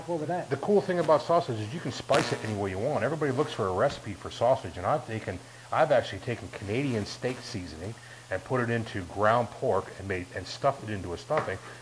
for with that? The cool thing about sausage is you can spice it any way you want. Everybody looks for a recipe for sausage, and I've taken I've actually taken Canadian steak seasoning and put it into ground pork and made and stuffed it into a stuffing